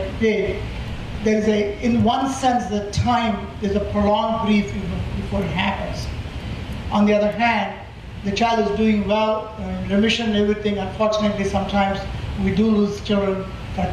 Eric there is a, in one sense, the time, is a prolonged grief before it happens. On the other hand, the child is doing well, uh, remission everything. Unfortunately, sometimes we do lose children for